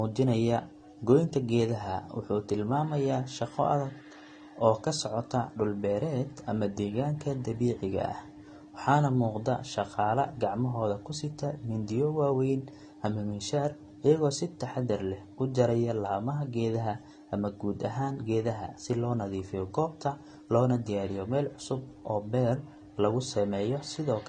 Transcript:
muujinaya goynta geedaha wuxuu tilmaamayaa shaqo adag oo ka socota dhul beereed ama deegaanka dabiiciga ah waxaana muuqda shaqaale gacmahooda ku sita mindiyo waaweyn ama miinshaar iyagoo si taxaddar leh u jaraya laamaha geedaha ama guud ahaan geedaha si loo nadiifiyo goobta loona diyaariyo meel cusub oo beer lagu sameeyo sidoo